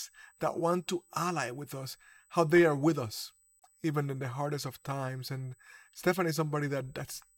that want to ally with us, how they are with us, even in the hardest of times. And Stephanie is somebody that, that's